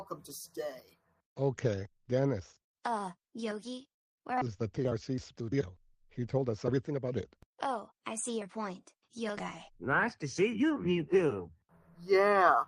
welcome to stay. Okay, Dennis. Uh, Yogi, where are is the TRC studio. He told us everything about it. Oh, I see your point, Yogai. Nice to see you, you too. Yeah,